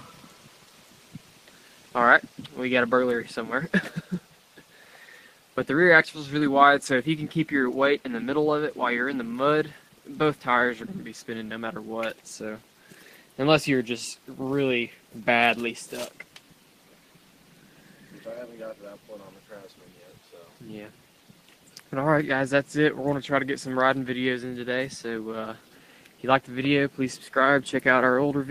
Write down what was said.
Alright, we got a burglary somewhere. but the rear axle is really wide, so if you can keep your weight in the middle of it while you're in the mud, both tires are going to be spinning no matter what, so... Unless you're just really badly stuck. Which I haven't got to that point on the Craftsman yet, so... Yeah. But alright guys, that's it. We're going to try to get some riding videos in today, so... Uh, if you liked the video, please subscribe, check out our older